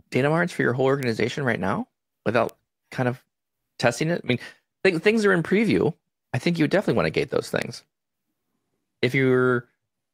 data marts for your whole organization right now without kind of testing it? I mean, th- things are in preview. I think you would definitely want to gate those things. If you're